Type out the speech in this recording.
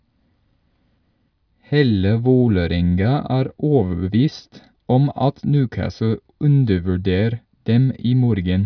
Hele Vålerenga er overbevist om at Newcastle undervurder dem i morgen.